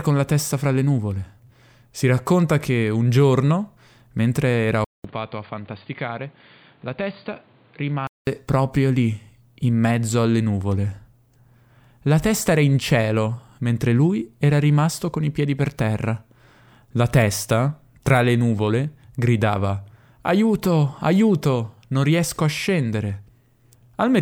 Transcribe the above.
con la testa fra le nuvole. Si racconta che un giorno, mentre era occupato a fantasticare, la testa rimase proprio lì, in mezzo alle nuvole. La testa era in cielo, mentre lui era rimasto con i piedi per terra. La testa, tra le nuvole, gridava Aiuto, aiuto, non riesco a scendere.